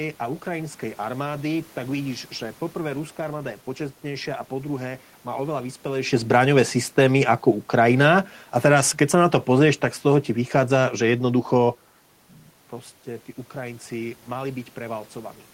a ukrajinskej armády, tak vidíš, že poprvé ruská armáda je početnejšia a po druhé má oveľa vyspelejšie zbraňové systémy ako Ukrajina. A teraz, keď sa na to pozrieš, tak z toho ti vychádza, že jednoducho proste tí Ukrajinci mali byť prevalcovaní.